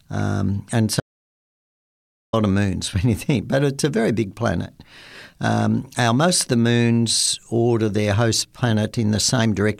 Um, and so lot of moons when you think, but it's a very big planet. Um, our most of the moons order their host planet in the same direction